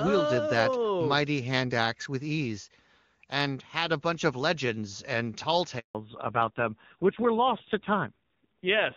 wielded that oh! mighty hand axe with ease and had a bunch of legends and tall tales about them, which were lost to time. Yes,